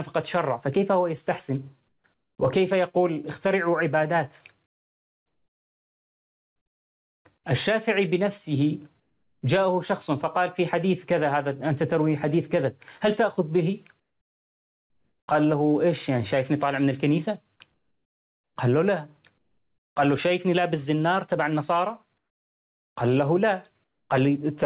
فقد شرع فكيف هو يستحسن وكيف يقول اخترعوا عبادات الشافعي بنفسه جاءه شخص فقال في حديث كذا هذا أنت تروي حديث كذا هل تأخذ به؟ قال له إيش يعني شايفني طالع من الكنيسة؟ قال له لا قال له شايفني لابس زنار تبع النصارى؟ قال له لا قال